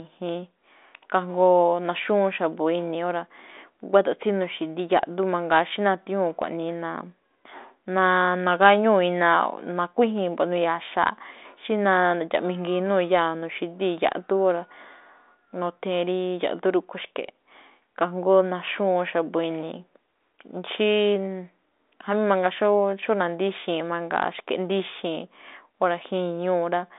i̱jii̱n. Kajngó naxúwúun xa̱bo̱ ini̱i̱. Óra̱ guáda̱ꞌ tsí nu̱xi̱díí yaꞌdún mangaa, xí nathañúu xkuaꞌnii nagáñúu̱ inaaꞌ, o nakuíji̱i̱n mbo̱ꞌ nu̱ya̱xa̱a̱ꞌ. Xí nadxa̱ꞌ mijngi inúu̱ iyáa̱, nu̱xi̱díi̱ yaꞌdú. óra̱ nuthee̱n rí yaꞌdú rúꞌkhue̱n xke̱ꞌ. Kajngó naxúun xa̱bo̱ ini̱i̱, xí jamí mangaa xó na̱díxi̱i̱n mangaa xke̱ꞌ nadíxi̱i̱n. Óra̱ ji̱ñuu̱ rá.